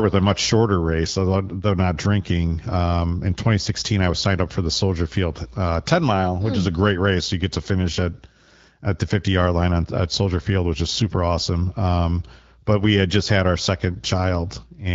with a much shorter race, though not drinking. Um, in 2016, I was signed up for the Soldier Field uh, 10 mile, which mm. is a hmm. great race. You get to finish at at the 50 yard line on, at Soldier Field, which is super awesome. Um, but we had just had our second child,